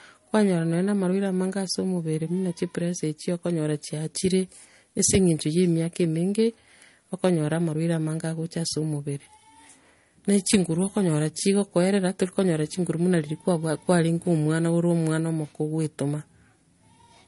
kwanyora nonya na amarwaire amange ase omobere buna chipressure echi okonyora chiachire, ase eng'encho ya emiaka emenge, okonyora amarwaire amange agocha ase omobere. Na chinguru okonyora chigokoerera, ntorikonyora chinguru buna riri kwabwa- kwarenge omwana ore omwana omoke ogoetoma,